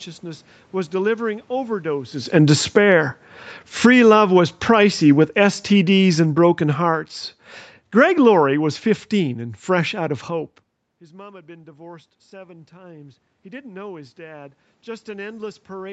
consciousness was delivering overdoses and despair. Free love was pricey with STDs and broken hearts. Greg Laurie was 15 and fresh out of hope. His mom had been divorced seven times. He didn't know his dad, just an endless parade of